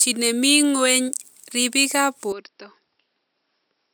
chi neming�weny riibiikab borto